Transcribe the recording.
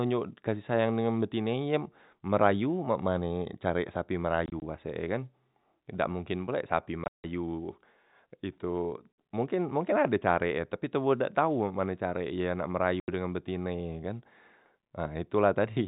nonyok kasih sayang dengan betine e ye merayu mak mane carek sapi merayu asek ye kan, dak mungkin pulek sapi merayu itu, mungkin mungkin ade carek ye, tapi toboh dak tau mak mane carek ye nak merayu dengen betine e ye kan. Nah itu lah tadi